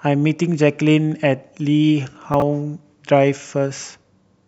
I'm meeting Jaqueline at Li Hong Drive first